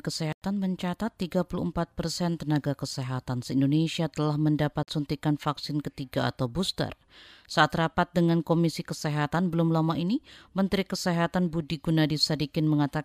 Kesehatan mencatat 34 persen tenaga kesehatan se-Indonesia telah mendapat suntikan vaksin ketiga atau booster. Saat rapat dengan Komisi Kesehatan belum lama ini, Menteri Kesehatan Budi Gunadi Sadikin mengatakan